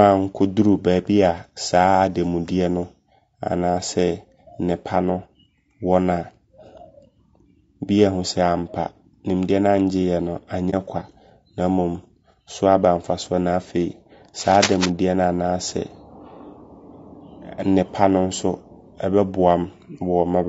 maa nkɔduru baabi a saa adamudeɛ no anaasɛ nnepa no wɔ na a. Biaa ahu ampa nimdeɛ na ngyeeyɛ no anyɛ kwa. Na mmom so aba mfasoɔ. Na afei saa adamudeɛ no anaasɛ nnepa no nso ɛbɛboam wɔ